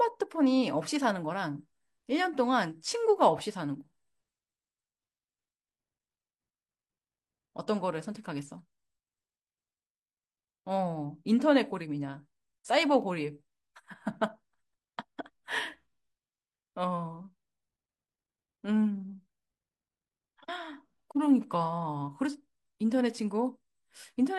스마트폰이 없이 사는 거랑 1년 동안 친구가 없이 사는 거. 어떤 거를 선택하겠어? 어, 인터넷 고립이냐? 사이버 고립. 어, 음. 그러니까. 그래서 인터넷 친구? 인터넷